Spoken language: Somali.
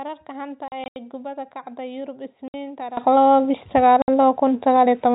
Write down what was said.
Wararka xanta ah ee kubada cagta Yurub Isniin 02.09.2019: Neymar, Falcao, Mkhitaryan, Skrtel, Rebic, Areola, Rakitic